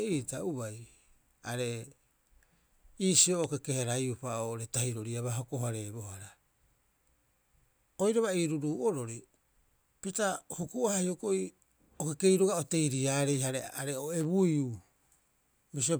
ubai are iisio o kekeharaiiupa oo'ore tahiroriaba hokohareebohara. Oiraba iiruruu'orori pita huku'aha, hioko'i o kekeiu roga'a oteiriaarei are o ebuiiu bisio